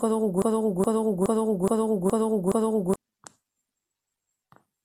dugu